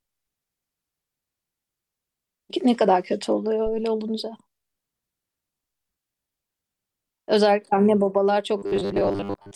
Ne kadar kötü oluyor öyle olunca. Özellikle anne babalar çok üzülüyorlar o